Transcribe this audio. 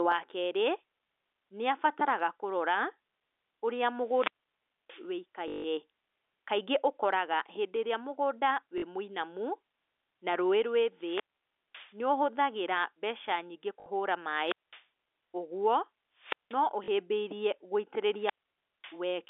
wa kerĩ nĩabataraga kũrora ũrĩa ũikare, kaingĩ ũkoraga hĩndĩ ĩrĩa mũgũnda ũmwinamu na rũĩ rwĩ nĩũhũthagĩra mbeca nyingĩ kũhũra maĩ ũguo, noũhĩbĩirie gũitĩrĩria we